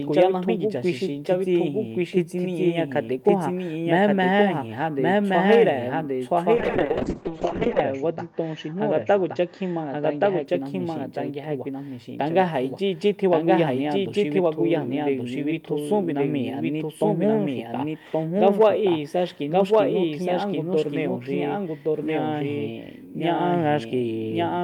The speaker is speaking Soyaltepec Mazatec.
tkuya najmí kicha xixi inchya bitju ku kui xi tjitsi ijin tjitsini'iña kjate ku ja mejemeje ijin ja nde tsjuajíre fa tsiton xi jnúre xuta ja ngat'a kuacha kjima ngat'a nguije kui najmi xi inchya bitjuba tanga ichiichi tjibakuyajni ja tuxi bitju bi- bitjusún kui najmíi ja nitonjú xuta nga fa'e k'uisa nga xki nu xki nu tjiña'á ngu torneo xi ña'á ijin ña'á xki